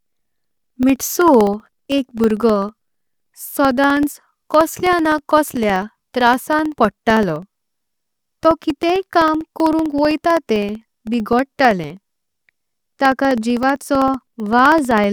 मित्सुओ एक बुरगॊ सॊदांच कॊसले आंण कॊसले। त्रासां पडतलो तॊ कितें कायं करुंक वॊयतं ते। बिगडताले ताकां जीवाचॊ वास